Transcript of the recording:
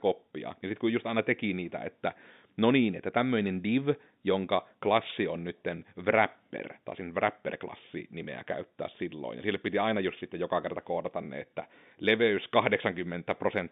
koppia. Ja sitten kun just aina teki niitä, että no niin, että tämmöinen div, jonka klassi on nytten wrapper, tai sen siis wrapper-klassi nimeä käyttää silloin. Ja sille piti aina just sitten joka kerta koodata ne, että leveys 80 prosenttia